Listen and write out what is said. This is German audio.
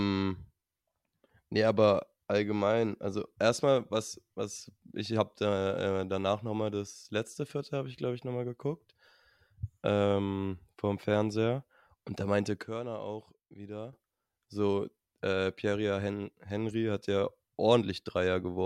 Ähm, nee, aber allgemein. Also erstmal, was, was ich habe da äh, danach nochmal das letzte Vierte, habe ich, glaube ich, nochmal geguckt. Ähm, vom Fernseher. Und da meinte Körner auch wieder, so, äh, Pierre Hen Henry hat ja ordentlich Dreier